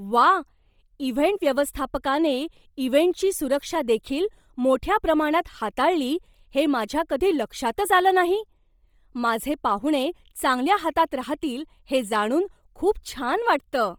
व्वा, इव्हेंट व्यवस्थापकाने इव्हेंटची सुरक्षादेखील मोठ्या प्रमाणात हाताळली हे माझ्या कधी लक्षातच आलं नाही! माझे पाहुणे चांगल्या हातात राहतील हे जाणून खूप छान वाटतं.